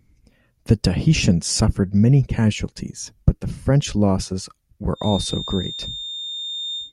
The Tahitians suffered many casualties, but the French losses were also great.